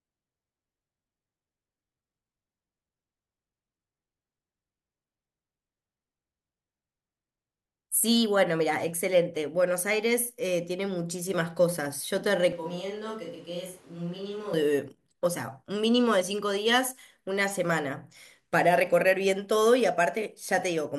Sí, bueno, mira, excelente. Buenos Aires eh, tiene muchísimas cosas. Yo te recomiendo que te quedes un mínimo de, o sea, un mínimo de cinco días, una semana, para recorrer bien todo y aparte, ya te digo,